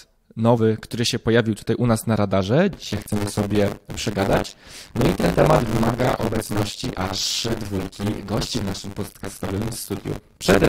nowy, który się pojawił tutaj u nas na radarze. Dzisiaj chcemy sobie przegadać. No i ten temat wymaga obecności aż dwójki gości w naszym podcastowym studiu. Przede